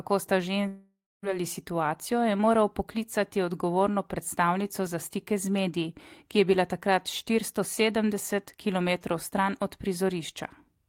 kako sta ženski doživeli situacijo, je moral poklicati odgovorno predstavnico za stike z mediji, ki je bila takrat štiristo sedemdeset kilometrov stran od prizorišča.